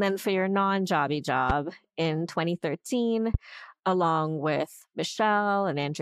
then for your non jobby job in 2013, along with Michelle and Andrea